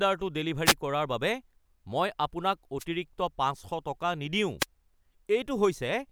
Delivery কৰাৰ বাবে মই আপোনাক অতিৰিক্ত ৫০০ টকা নিদিওঁ। এইটো হৈছে